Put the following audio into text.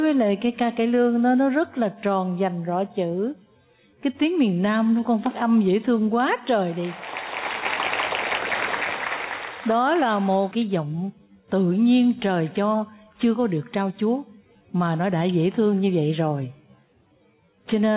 với lại cái ca cải lương nó nó rất là tròn dành rõ chữ cái tiếng miền nam nó con phát âm dễ thương quá trời đi đó là một cái giọng tự nhiên trời cho chưa có được trao chúa mà nó đã dễ thương như vậy rồi cho nên